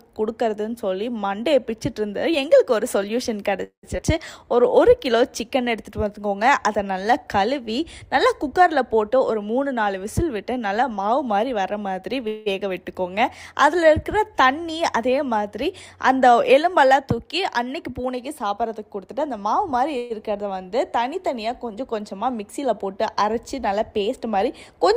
கொடுக்கறதுன்னு சொல்லி மண்டையை பிச்சுட்டு இருந்தது எங்களுக்கு ஒரு சொல்யூஷன் கிடச்சிருச்சு ஒரு ஒரு கிலோ சிக்கன் எடுத்துகிட்டு வந்துக்கோங்க அதை நல்லா கழுவி நல்லா குக்கரில் போட்டு ஒரு மூணு நாலு விசில் விட்டு நல்லா மாவு மாதிரி வர மாதிரி வேக விட்டுக்கோங்க அதில் இருக்கிற தண்ணி அதே மாதிரி அந்த எலும்பெல்லாம் தூக்கி அன்னைக்கு பூனைக்கு சாப்பிட்றதுக்கு கொடுத்துட்டு அந்த மாவு மாதிரி இருக்கிறத வந்து தனித்தனியாக கொஞ்சம் கொஞ்சமாக மிக்சியில் போட்டு அரைச்சி நல்லா பேஸ்ட் மாதிரி